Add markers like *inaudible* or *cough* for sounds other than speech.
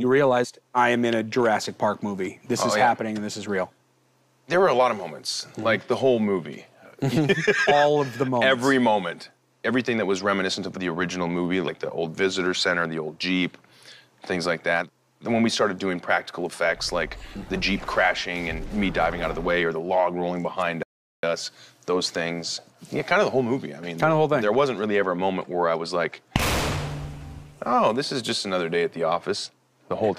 you realized I am in a Jurassic Park movie? This oh, is yeah. happening and this is real. There were a lot of moments, mm -hmm. like the whole movie. *laughs* All of the moments. Every moment. Everything that was reminiscent of the original movie, like the old visitor center, the old Jeep, things like that. Then when we started doing practical effects, like the Jeep crashing and me diving out of the way or the log rolling behind us, those things. Yeah, kind of the whole movie. I mean, kind of the whole thing. There wasn't really ever a moment where I was like, oh, this is just another day at the office. The whole